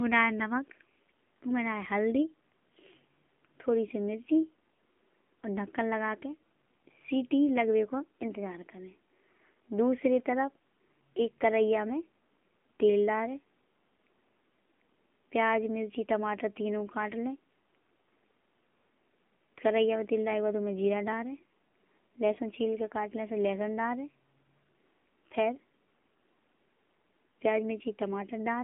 ऊमें डारे नमक ऊमें डारे हल्दी थोड़ी सी मिर्ची। और ढक्कन लगा के सीटी लगबे को इंतजार करे। दूसरे तरफ एक करहइयां में तेल डारे प्याज मिर्ची टमाटर तीनों काट लेइ। करहइयां में तेल डारे के बाद ऊमें जीरा डारे। लहसुन छील के काट ले फिर लहसुन डारे। फिर प्याज मिर्ची टमाटर डारे।